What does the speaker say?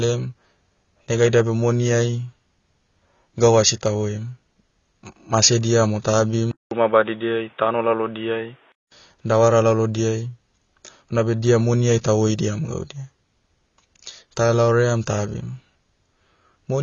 Negaida beh moniai, gau asi tahoim. Masedia mo ta abim ruma badidiai, tano lalodiai, davara lalodiai. Nabe dia moniai tahoidiam gaudia. Tahelaoream ta abim.